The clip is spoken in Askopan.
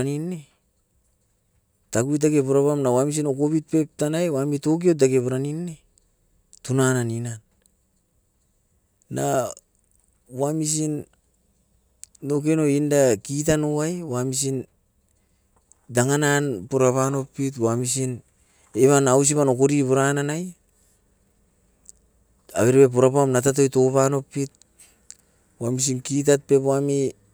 ne, takuitake purapam na wamsin okobit pep tanai wami tukio deke puranin ne, tunan nan nina. Na wamsin nokenoi inda kitan owai wamsin dangan nan purapanopit wamsin evan ausipan okori puran nanai, avere purapam natatoit ouvanopit wamsin kitat pep wami